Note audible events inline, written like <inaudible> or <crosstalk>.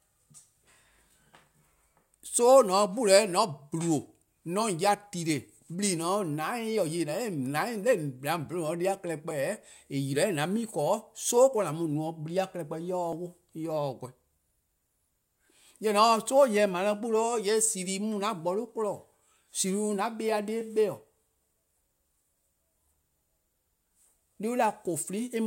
<hesitation> 'de :on :bhluun'-dih-a klehkpeh-:, :eh :yi-di-a 'nor an 'mi ken, sobo' or-: :an mu no :vlehehn'-a klehkpeh en 'ye 'o dih 'wluh en 'ye 'o dih :gweh. :yee' :mor :on se sobo' deh 'ble 'de 'gbu :yee' :sleen:-a mu an :gborluh' :kpon, :sleen:-a mu an buh+-dih kpa-a', deh an 'da-dih-a kwla+ en